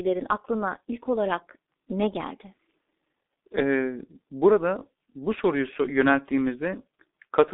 kişilerin aklına ilk olarak ne geldi? Ee, burada bu soruyu yönelttiğimizde